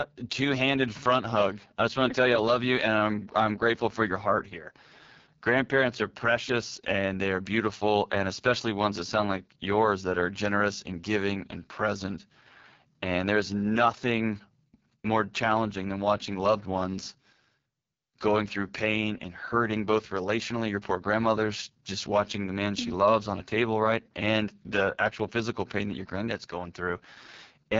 two-handed front hug. I just want to tell you I love you and I'm I'm grateful for your heart here. Grandparents are precious and they are beautiful and especially ones that sound like yours that are generous and giving and present. And there's nothing more challenging than watching loved ones going through pain and hurting both relationally your poor grandmother's just watching the man she loves on a table right and the actual physical pain that your granddad's going through and